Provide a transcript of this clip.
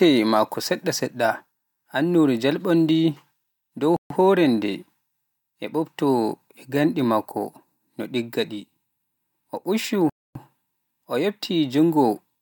makko seeɗa seeɗa, annoore jalbunde dow hoore ndee ina ɓuuɓtoo e ngaandi makko no dagger nii. O ɓuuccii, o ƴefti junngo